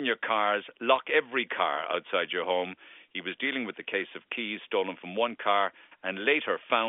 your cars, lock every car outside your home. He was dealing with the case of keys stolen from one car and later found